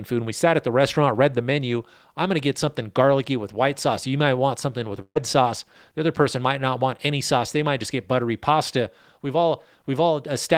food, and we sat at the restaurant, read the menu. I'm going to get something garlicky with white sauce. You might want something with red sauce. The other person might not want any sauce. They might just get buttery pasta. We've all we've all established